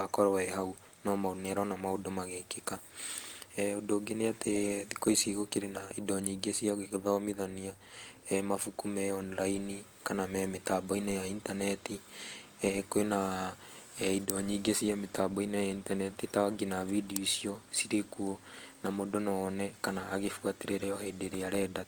akorwo ee hau no nĩ arona maũndũ magĩkĩka. Ũndũ ũngĩ nĩ atĩ thikũ ici gũkĩrĩ na indo nyingĩ cia gũgĩthomithania. Mabuku me online, kana me mĩtambo-inĩ ya intaneti. Kwĩna indo nyingĩ cia mĩtambo-inĩ ya intaneti ta nginya vindiũ icio cirĩ kuo. Na mũndũ no one kana agĩbuatĩrĩre o hĩndĩ ĩrĩa arenda,